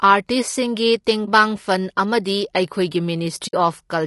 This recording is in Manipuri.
ꯑꯥꯔꯇꯤꯁꯁꯤꯡꯒꯤ ꯇꯦꯡꯕꯥꯡ ꯐꯟ ꯑꯃꯗꯤ ꯑꯩꯈꯣꯏꯒꯤ ꯃꯤꯅꯤꯁꯇ꯭ꯔꯤ ꯑꯣꯐ